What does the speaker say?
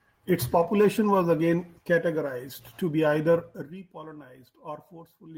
Its population was again categorized to be either "re-polonized" or forcefully